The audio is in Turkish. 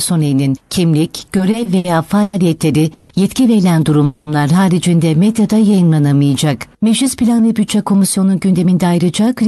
personelinin kimlik, görev veya faaliyetleri yetki verilen durumlar haricinde medyada yayınlanamayacak. Meclis Plan ve Bütçe Komisyonu'nun gündeminde ayrıca